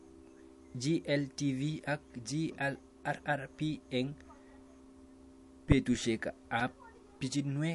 GLTV ak GLRRP eng' petushek ab pichiinwek